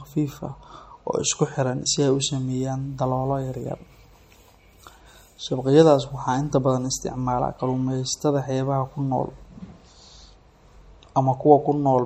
khafiif ah oo isku xiran si ay u sameeyaan daloolo yar yar. Shabaqyadaas waxaa inta badan isticmaala kalluumeysatada xeebaha ku nool ama kuwa ku nool